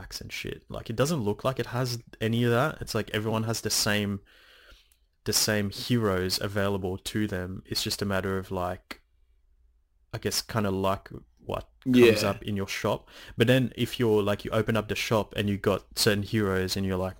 packs and shit like it doesn't look like it has any of that it's like everyone has the same the same heroes available to them it's just a matter of like i guess kind of like what comes yeah. up in your shop. But then if you're like you open up the shop and you got certain heroes and you're like,